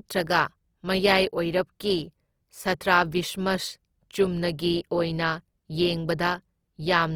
ꯅꯠꯇ꯭ꯔꯒ ꯃꯌꯥꯢ ꯑꯣꯢꯔꯞꯀꯤ ꯁꯇ꯭ꯔꯥꯕꯤꯁꯃꯁ ꯆꯨꯝꯅꯒꯤ ꯑꯣꯏꯅ ꯌꯦꯡꯕꯗ ꯌꯥꯝꯅ